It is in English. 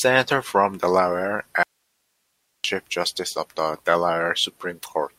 Senator from Delaware, and Chief Justice of the Delaware Supreme Court.